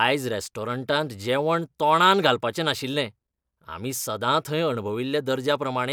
आयज रेस्टॉरंटांत जेवण तोंडांत घालपाचें नाशिल्लें. आमी सदां थंय अणभविल्ल्या दर्ज्या प्रमाणें